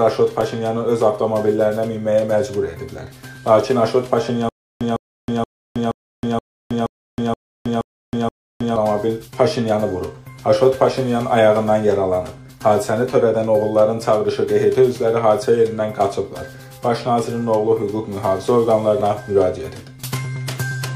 Aşot Paşinyanı öz avtomobillərinə minməyə məcbur ediblər. Lakin Aşot Paşinyan avtomobil Paşinyanı vurub. Aşot Paşinyan ayağından yaralanıb. Hadisəni törədən oğulların çağırışı QHT üzvləri hadisə yerindən qaçıblar. Baş nazirin oğlu hüquq mühafizə orqanlarına müraciət edib.